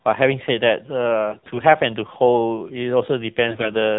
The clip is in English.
but having said that uh to have and to hold it also depend whether